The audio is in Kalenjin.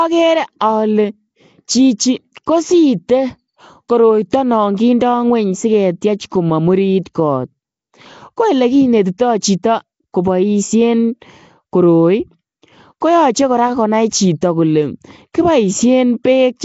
okere olee chichi kosite koroito non kindo ngweny siketiech komomurit koot, ko elekinetitoi chito koboishen koroi koyoche kora konai chito kole kiboishen beek